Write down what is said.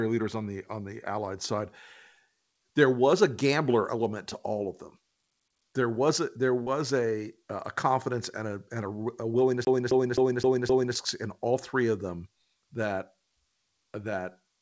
leaders on the on the Allied side, there was a gambler element to all of them. There was a there was a uh, a confidence and a and a, a willingness risks in all three of them that that